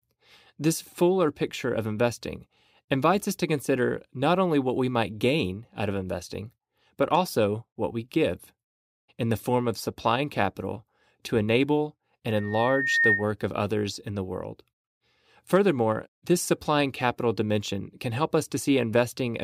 This fuller picture of investing invites us to consider not only what we might gain out of investing, but also what we give in the form of supplying capital to enable and enlarge the work of others in the world. Furthermore, this supplying capital dimension can help us to see investing